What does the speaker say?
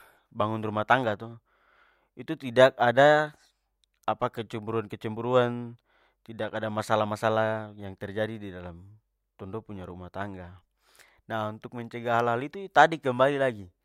bangun rumah tangga to, itu tidak ada apa kecemburuan-kecemburuan, tidak ada masalah-masalah terjadi didalam tong dua punya rumah tangga. Nah untuk mencegah hal-hal itu, tadi kembali lagi,